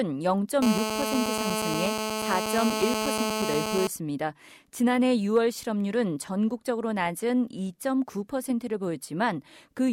0.6% 상승해 4.1%를 보였습니다. 지난해 6월 실업률은 전국적으로 낮은 2.9%를 보였지만 그